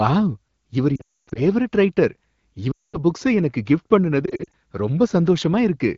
Wow! இவரு என்னோட favourite writer, புக்ஸை எனக்கு கிஃப்ட் பண்ணுனது எனக்கு ரொம்ப சந்தோஷமா இருக்கு